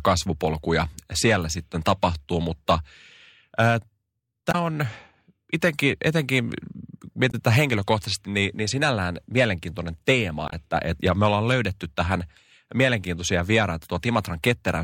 kasvupolkuja siellä sitten tapahtuu, mutta tämä on itenkin, etenkin mietitään henkilökohtaisesti, niin, niin sinällään mielenkiintoinen teema, että, et, ja me ollaan löydetty tähän mielenkiintoisia vieraita tuo Timatran ketterän